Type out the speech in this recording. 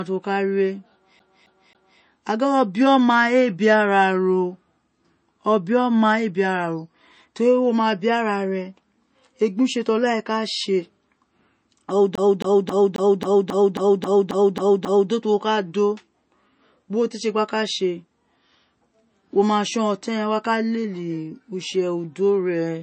ti wo ka ri we agin obioma ee bi araro obioma ee bi araro yori wima bi tsi ee or udu ti wo ti ee tsi ren wo ma tson oton ene waka lele utse udo re